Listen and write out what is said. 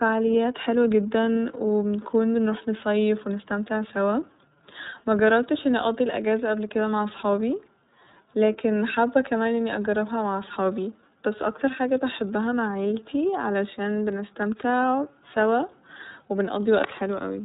فعاليات حلوة جدا وبجد بنروح نصيف ونستمتع سوا مجربتش اني اقضي الاجازة قبل كده مع اصحابي لكن حابه كمان اني اجربها مع اصحابي ، بس اكتر حاجة حباها مع عيلتي عشان نستمتع سوا وبنقضي وقت حلو اوي